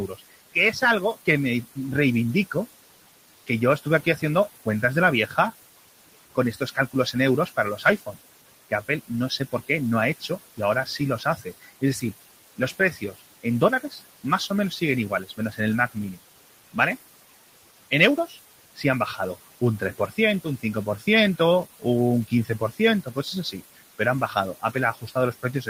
euros, que es algo que me reivindico que yo estuve aquí haciendo cuentas de la vieja con estos cálculos en euros para los iPhone, que Apple no sé por qué no ha hecho y ahora sí los hace. Es decir, los precios en dólares más o menos siguen iguales, menos en el Mac mini, ¿vale? En euros sí han bajado un 3%, un 5%, un 15%, cosas así, pero han bajado. Apple ha ajustado los precios en euros.